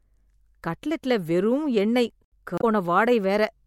கட்லட்ல வெறும் எண்ணெய்... கருகிப்போன வாடை வேற.